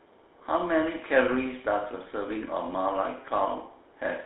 How Many Calories Does A Serving of Ma Lai Gao Have